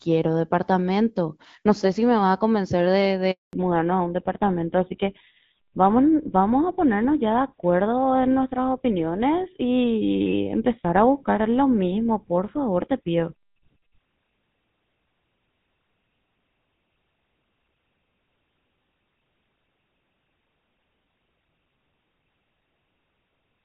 quiero departamento. No sé si me va a convencer de, de mudarnos a un departamento, así que vamos, vamos a ponernos ya de acuerdo en nuestras opiniones y empezar a buscar lo mismo, por favor, te pido.